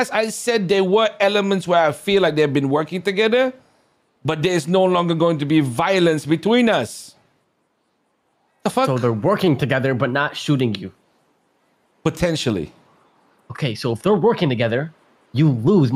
I said there were elements where I feel like they've been working together, but there's no longer going to be violence between us. The fuck? So they're working together, but not shooting you. Potentially. Okay, so if they're working together, you lose,